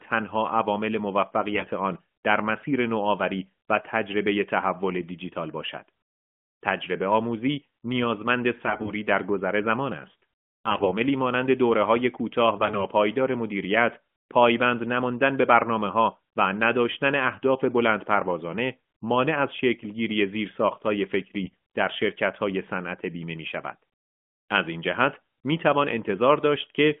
تنها عوامل موفقیت آن در مسیر نوآوری و تجربه تحول دیجیتال باشد. تجربه آموزی نیازمند صبوری در گذر زمان است. عواملی مانند دوره های کوتاه و ناپایدار مدیریت، پایبند نماندن به برنامه ها و نداشتن اهداف بلند پروازانه مانع از شکلگیری زیرساخت های فکری در های صنعت بیمه می شود. از این جهت می توان انتظار داشت که